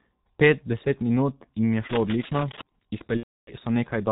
Pet, deset minut jim je šlo odlično, izpeljali so nekaj